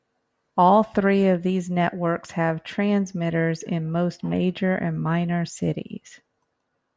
All three of these networks have transmitters in most major and minor cities.